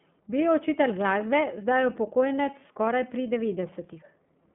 Bil je učitelj glasbe, zdaj je upokojenec, skoraj pri devetdesetih.